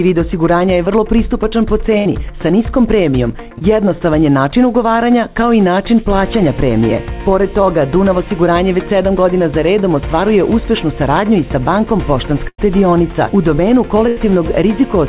vid osiguranja je vrlo pristupačan po ceni, sa niskom premijom, jednostavan je način ugovaranja kao i način plaćanja premije. Pored toga, Dunav Dunav osiguranje već 7 godina za redom ostvaruje uspešnu saradnju i sa bankom Poštanska štedionica u domenu kolektivnog riziko